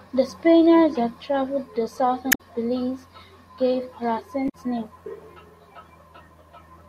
The Spaniards that traveled the southern Belize gave Placencia its name.